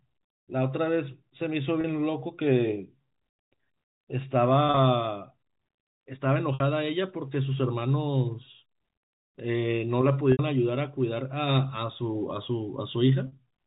la otra vez se me hizo bien loco que estaba... estaba enojada ella porque sus hermanos eh, no la pudieron ayudar a cuidar a, a su, a su, a su hija.